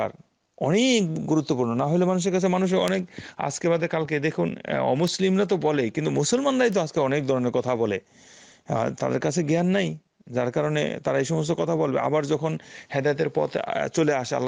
অনেক গুরুত্বপূর্ণ না হলে মানুষের কাছে মানুষ অনেক আজকে বাদে কালকে দেখুন অমুসলিমরা তো বলে কিন্তু মুসলমানরাই তো আজকে অনেক ধরনের কথা বলে তাদের কাছে জ্ঞান নাই যার কারণে তারা এই সমস্ত কথা বলবে আবার যখন হেদায়তের পথ চলে আসে আল্লাহ